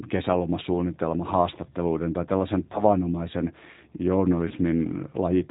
kesälomasuunnitelma haastatteluiden tai tällaisen tavanomaisen journalismin